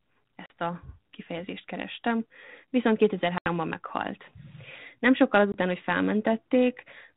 Ezt a kifejezést kerestem, viszont 2003-ban meghalt. Nem sokkal azután, hogy felmentették,